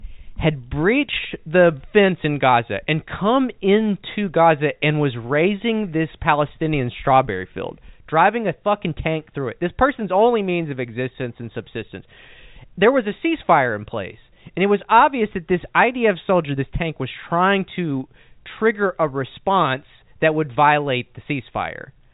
had breached the fence in Gaza and come into Gaza and was razing this Palestinian strawberry field, driving a fucking tank through it. This person's only means of existence and subsistence. There was a ceasefire in place, and it was obvious that this IDF soldier, this tank, was trying to trigger a response that would violate the ceasefire.